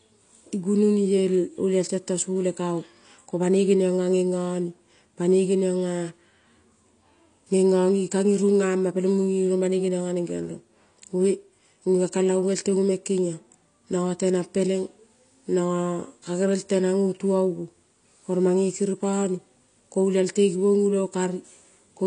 gunoni el olial tento sole kaong. Ko banoi geniongea ngengone, banoi geniong nga ka ningeama peleng munge, ginong banoi geniong ea neng rong onge, ngonge kakelango tengo meng keniong. Nongo tenang peleng nongo kagerel tenang ngo tuoi nong, oro mange kiri pone ko olial te gibing ulo kari ko